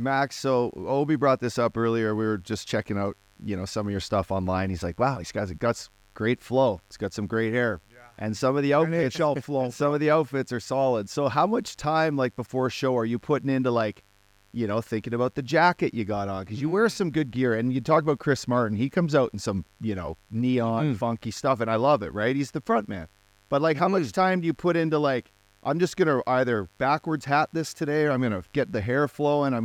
Max, so Obi brought this up earlier. We were just checking out, you know, some of your stuff online. He's like, wow, this guys has got great flow. He's got some great hair. Yeah. And some of the outfits, flow. some of the outfits are solid. So how much time, like before show, are you putting into like, you know, thinking about the jacket you got on because you wear mm. some good gear. And you talk about Chris Martin; he comes out in some, you know, neon mm. funky stuff, and I love it. Right? He's the front man. But like, how much time do you put into like, I'm just gonna either backwards hat this today, or I'm gonna get the hair flowing. I'm